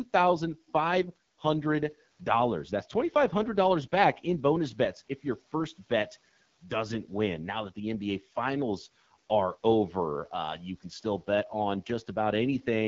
$2,500. That's $2,500 back in bonus bets if your first bet doesn't win. Now that the NBA finals are over, uh, you can still bet on just about anything.